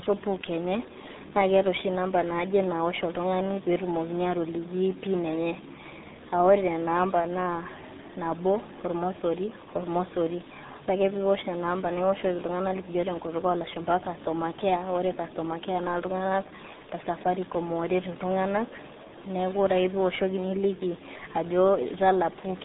PUK enye, naa keeta oshi inamba naaje naawosh oltung`ani pee etumokini aatoliki pin enye. Aah ore nena amba naa nabo, olmosori, olmosori ore ake pee iwosh nena amba niwoshoki iltung`anak likijo te nkutuk oo lashumba customer care. Ore customer care naa iltung`anak le safaricom ooret iltung`anak. Niaku ore ake pee iwoshoki niliki ajoitala PUK